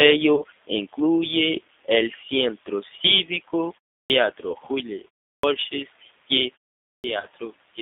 complejo incluye el Centro Cívico, Teatro Julie Rogers y el Teatro